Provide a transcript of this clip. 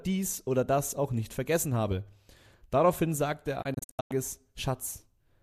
dies oder das auch nicht vergessen habe. Daraufhin sagt er eines Tages: Schatz,